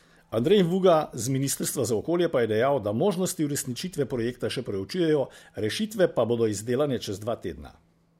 Andrej Vuga z ministrstva za okolje pa je dejal, da možnosti uresničitve projekta še preučujejo, rešitve pa bodo izdelane čez dva tedna.